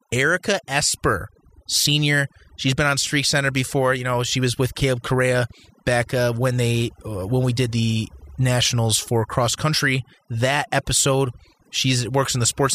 Erica Esper, senior. She's been on Streak Center before. You know, she was with Caleb Correa back uh, when they uh, when we did the nationals for cross country. That episode, she works in the sports